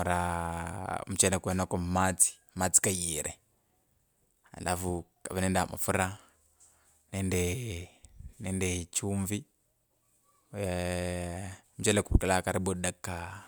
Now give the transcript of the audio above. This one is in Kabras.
Nova muchele kwenoko mumatsi matsi kayire alafu kave nende amafura nende nende chumvi. eeeh muchele kuvukalanga karibu dakika